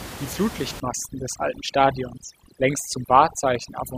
Die Flutlichtmasten des alten Stadions, längst zum Wahrzeichen